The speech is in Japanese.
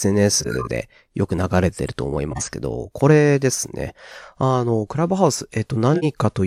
SNS でよく流れてると思いますけど、これですね。あの、クラブハウス、えっと、何かと